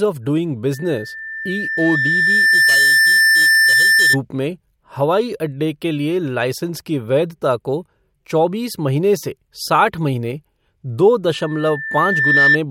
of doing business EODB उपायों की एक पहल के रूप में हवाईअड्डे के लिए लाइसेंस की वैधता को चौबीस महीने से साठ महीने दो दशमलव पाँच गुना में